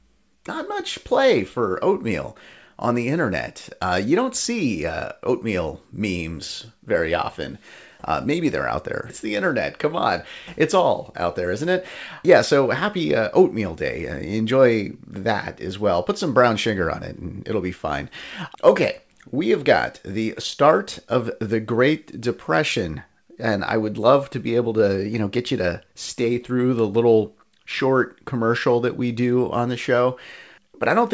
not much play for oatmeal on the internet. Uh, you don't see uh, oatmeal memes very often. Uh, maybe they're out there. It's the internet. Come on. It's all out there, isn't it? Yeah, so happy uh, oatmeal day. Uh, enjoy that as well. Put some brown sugar on it and it'll be fine. Okay, we have got the start of the Great Depression. And I would love to be able to, you know, get you to stay through the little short commercial that we do on the show. But I don't